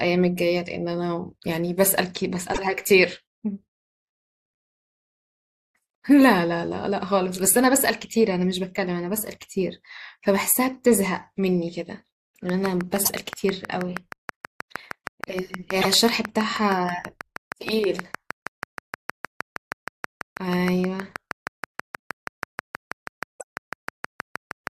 الايام الجاية لان انا يعني بسأل كي بسألها كتير لا لا لا لا خالص بس انا بسأل كتير انا مش بتكلم انا بسأل كتير فبحسها بتزهق مني كده ان انا بسأل كتير قوي هي الشرح بتاعها تقيل ايوه